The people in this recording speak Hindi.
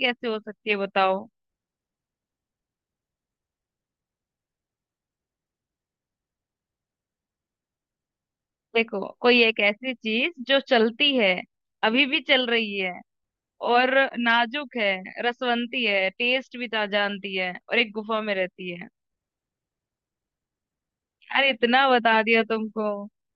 कैसे हो सकती है बताओ देखो कोई एक ऐसी चीज जो चलती है अभी भी चल रही है और नाजुक है रसवंती है टेस्ट भी ता- जानती है और एक गुफा में रहती है अरे इतना बता दिया तुमको